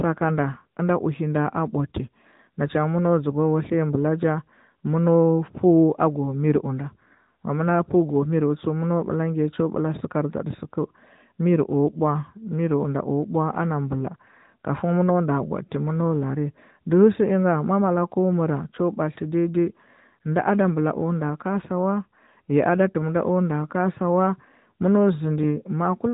sakanda ɚnda uhe nda a bwa tɚ na cha ngɚ mɚno dȝugga wathliy nbula ja mɚno pɚu agu miro ndo ma mɚna peu gu miro tseu mɚno gyɚ nyi cha ɓɚla sɚkarɚ dsaɚ sɚku miro bwa niro nda o bwa ana ɓɚla kafin mɚno nda gwa antɚ mɚno larɚ dɚhɚ sɚ nga ma mala kɚu mɚra cho batlitɚ daidai adambula o nda kasa wa ya ada him nda o nda kasawa mɚno ȝɚndɚ ma kullum